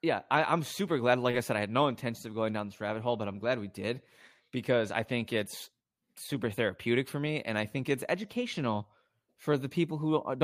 Yeah. I, I'm super glad. Like I said, I had no intention of going down this rabbit hole, but I'm glad we did because I think it's super therapeutic for me and I think it's educational for the people who